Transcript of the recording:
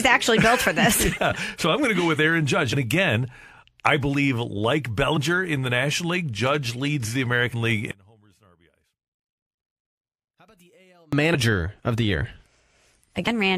actually built for this. yeah. So I'm going to go with Aaron Judge. And again, I believe, like Bellinger in the National League, Judge leads the American League in homers and RBIs. How about the AL Manager of the Year? Again,